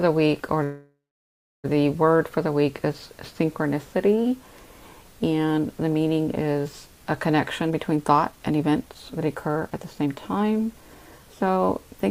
the week or the word for the week is synchronicity, and the meaning is a connection between thought and events that occur at the same time. So think